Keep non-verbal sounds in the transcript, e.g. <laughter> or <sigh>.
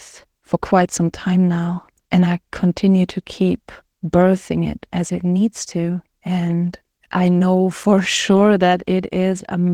for quite some time now. And I continue to keep birthing it as it needs to. And I know for <laughs> sure that it is a